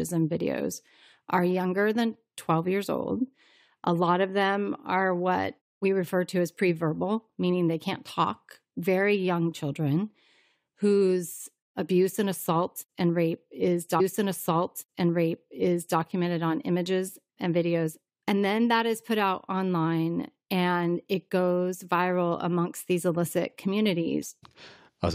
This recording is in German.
and videos are younger than 12 years old. A lot of them are what we refer to as preverbal, meaning they can't talk, very young children whose abuse and assault and rape is documented on images and videos. And then that is put out online and it goes viral amongst these illicit communities. Also